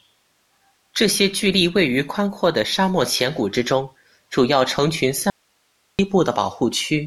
这些巨砾位于宽阔的沙漠浅谷之中，主要成群散部的保护区